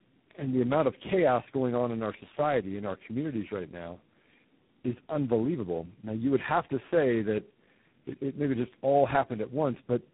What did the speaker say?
and the amount of chaos going on in our society, in our communities right now, is unbelievable. Now, you would have to say that it, it maybe just all happened at once, but